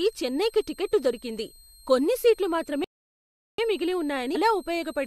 చెన్నైకి టిక్కెట్టు దొరికింది. కొన్ని సీట్లు మాత్రమే మిగిలి ఉన్నాయని చాలా ఉపయోగపడింది